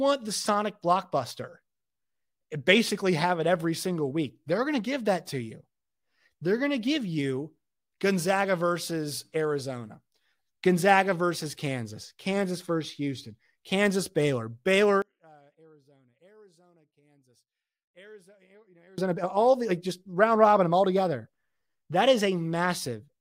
want the Sonic blockbuster, eh, basically have it every single week, they're going to give that to you. They're going to give you Gonzaga versus Arizona, Gonzaga versus Kansas, Kansas versus Houston, Kansas Baylor, Baylor uh, Arizona, Arizona Kansas, Arizona you know Arizona all the like just round robin them all together. That is a massive